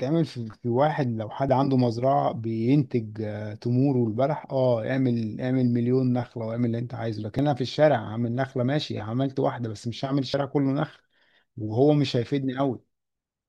يتعمل في, في واحد لو حد عنده مزرعة بينتج آه، تمور والبلح اه اعمل اعمل مليون نخلة واعمل اللي انت عايزه لكن انا في الشارع عامل نخلة ماشي عملت واحدة بس مش هعمل الشارع كله نخل وهو مش هيفيدني قوي